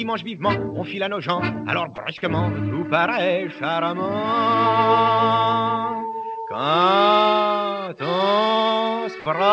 dimanche vivement, on file à nos gens, alors brusquement, tout paraît charmant. Quand on se